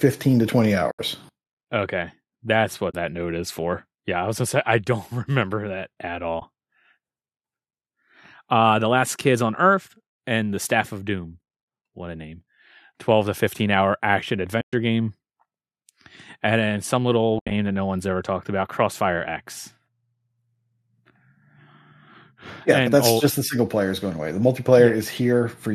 15 to 20 hours. Okay. That's what that note is for. Yeah, I was gonna say I don't remember that at all. Uh The Last Kids on Earth and the Staff of Doom. What a name. 12 to 15 hour action adventure game. And then some little game that no one's ever talked about, Crossfire X. Yeah, and that's all, just the single player is going away. The multiplayer yeah. is here for